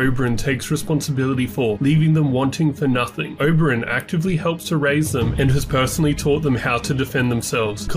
Oberyn takes responsibility for, leaving them wanting for nothing. Oberyn actively helps to raise them and has personally taught them how to defend themselves.